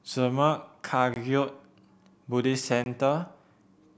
Zurmang Kagyud Buddhist Centre